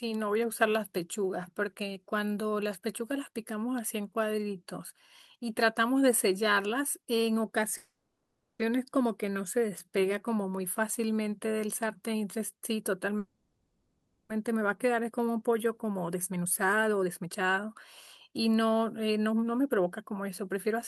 no voy a usar las pechugas, porque cuando las pechugas las picamos así en cuadritos y tratamos de sellarlas, en ocasiones como que no se despega como muy fácilmente del sartén, entonces sí, totalmente me va a quedar es como un pollo como desmenuzado o desmechado y no, eh, no, no me provoca como eso, prefiero